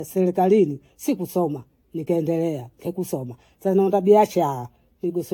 serikalini si kusoma, nikaendelea kekusoma sa nenda biashaa, nigusu